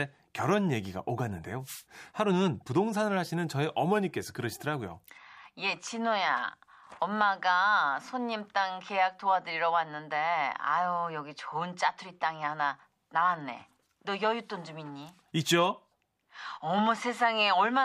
결혼 얘기가 오갔는데요. 하루는 부동산을 하시는 저의 어머니께서 그러시더라고요. 예, 진호야. 엄마가 손님 땅 계약 도와드리러 왔는데 아유 여기 좋은 짜투리 땅이 하나 나왔네. 너 여윳돈 좀 있니? 있죠. 어머 세상에